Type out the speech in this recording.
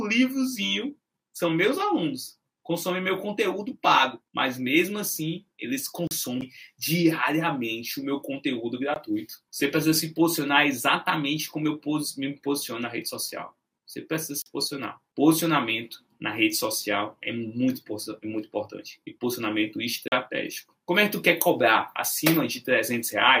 livrozinho, são meus alunos, consomem meu conteúdo pago, mas mesmo assim eles consomem diariamente o meu conteúdo gratuito. Você precisa se posicionar exatamente como eu me posiciono na rede social. Você precisa se posicionar. Posicionamento na rede social é muito, é muito importante. E posicionamento estratégico. Como é que tu quer cobrar acima de 300 reais